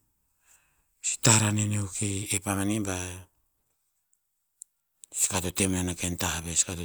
Si tar aneneo kir ep a mani bah, ska to te menon a ken tah ve ska to